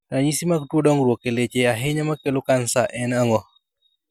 Ranyisi mag tuo dongruok e leche ahinya makelo kansa en ang'o?